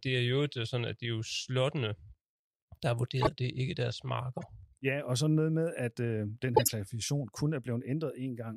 det er jo et, øh, sådan, at det er jo slottene, der har vurderet det, ikke deres marker. Ja, og så noget med, at øh, den her klassifikation kun er blevet ændret en gang